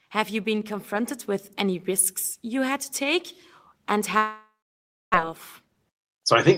Have you been confronted with any risks you had to take? And have off? So I think